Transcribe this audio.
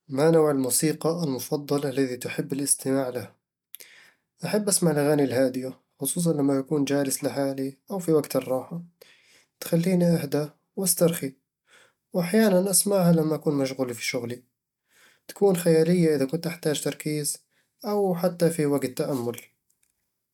ما نوع الموسيقي المفضل الذي تحب الاستماع له؟ أحب أسمع الاغاني الهادية، خصوصًا لما أكون جالس لحالي أو في وقت الراحة تخليني أهدأ وأسترخي، وأحيانًا أسمعها لما أكون مشغول في شغلي تكون خيالية إذا كنت أحتاج تركيز أو حتى وقت تأمل